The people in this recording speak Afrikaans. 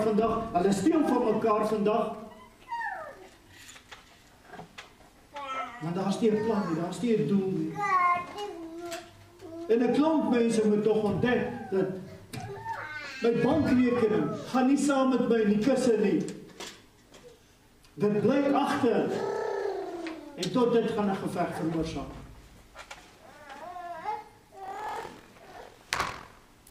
vandag, hulle steel van mekaar vandag. Maar daar's nie 'n plan nie, daar's nie 'n doel nie. En 'n klomp mense moet tog ontdek dat my bankrekening gaan nie saam met my in die kusse nie. Dit bly agter. En tot dit gaan 'n geveg veroorsaak.